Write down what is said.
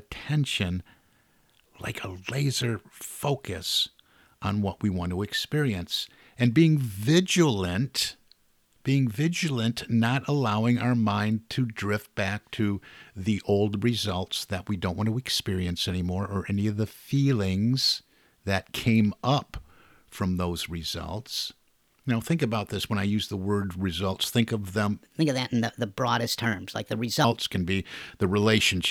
attention like a laser focus on what we want to experience and being vigilant, being vigilant, not allowing our mind to drift back to the old results that we don't want to experience anymore or any of the feelings that came up from those results. Now think about this when I use the word results. Think of them think of that in the, the broadest terms. Like the results can be the relationship